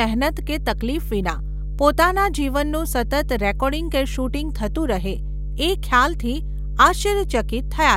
મહેનત કે તકલીફ વિના, પોતાના જીવનનું સતત રેકોર્ડિંગ કે શૂટિંગ થતું રહે, એ ખ્યાલથી આશ્ચર્યચકિત થયા